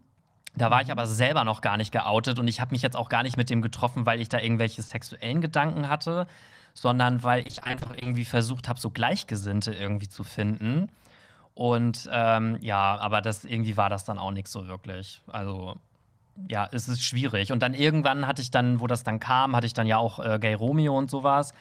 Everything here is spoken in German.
Da war ich aber selber noch gar nicht geoutet und ich habe mich jetzt auch gar nicht mit dem getroffen, weil ich da irgendwelche sexuellen Gedanken hatte, sondern weil ich einfach irgendwie versucht habe, so Gleichgesinnte irgendwie zu finden. Und ähm, ja, aber das irgendwie war das dann auch nicht so wirklich. Also ja, es ist schwierig. Und dann irgendwann hatte ich dann, wo das dann kam, hatte ich dann ja auch äh, Gay Romeo und sowas.